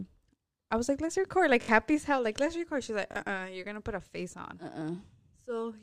I was like, let's record. Like Happy's hell, like let's record. She's like, uh, uh-uh, uh, you are gonna put a face on. Uh, uh So